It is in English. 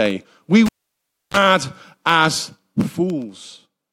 today. We mad as fools.